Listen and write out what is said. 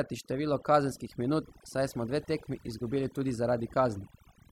število kazenskih minut, saj smo dve tekmi izgubili tudi zaradi kazni.